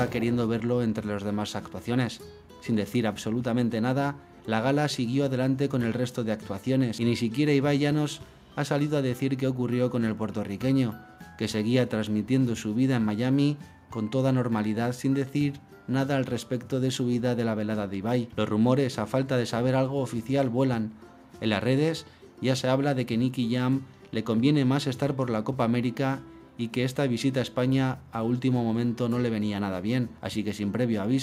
queriendo verlo entre las demás actuaciones. Sin decir absolutamente nada, la gala siguió adelante con el resto de actuaciones y ni siquiera Ibai Llanos ha salido a decir qué ocurrió con el puertorriqueño, que seguía transmitiendo su vida en Miami con toda normalidad sin decir nada al respecto de su vida de la velada de Ibai. Los rumores, a falta de saber algo oficial, vuelan. En las redes ya se habla de que Nicky Jam le conviene más estar por la Copa América y que esta visita a España a último momento no le venía nada bien, así que sin previo